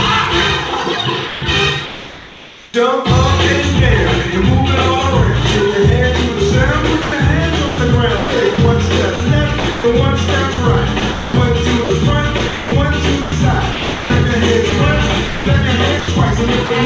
Jump up and down and move it all around. Shake your head to the sound, put your hands on the ground. Take one step left and one step right. One to the front and one to the side. Clap your hands once and clap your hands twice. And if it